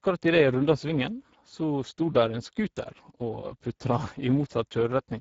Akkurat idet jeg runda svingen, så stod der en scooter og putra i motsatt kjøreretning.